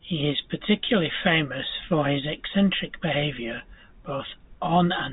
He is particularly famous for his eccentric behaviour both on and